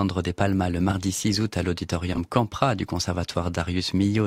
Sandro De Palma le mardi 6 août à l'auditorium Campra du Conservatoire Darius Millot